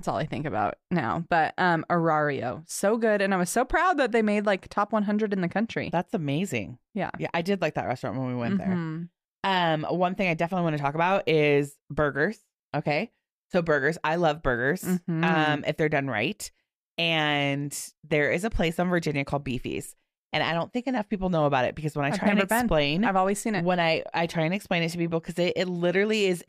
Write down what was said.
it's all I think about now. But um Arario, so good and I was so proud that they made like top 100 in the country. That's amazing. Yeah. Yeah, I did like that restaurant when we went mm-hmm. there. Um one thing I definitely want to talk about is burgers, okay? So burgers, I love burgers mm-hmm. um if they're done right. And there is a place in Virginia called Beefy's. And I don't think enough people know about it because when I try and explain, been. I've always seen it. When I, I try and explain it to people, because it, it literally is